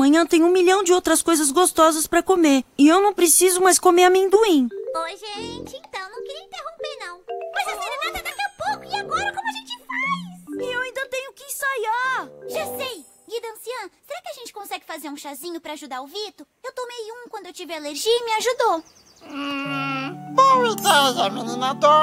Amanhã tem um milhão de outras coisas gostosas para comer. E eu não preciso mais comer amendoim. Oi, gente. Então, não queria interromper, não. Mas a serenata é daqui a pouco. E agora como a gente faz? E eu ainda tenho que ensaiar. Já sei. Guidancian, será que a gente consegue fazer um chazinho para ajudar o Vito? Eu tomei um quando eu tive alergia e me ajudou. Hum, boa ideia, menina